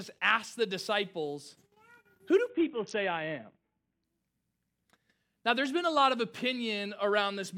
asked the disciples, Who do people say I am? Now, there's been a lot of opinion around this